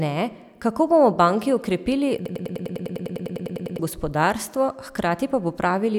ne, kako bomo banki okrepili, gospodarstvo, hkrati pa popravili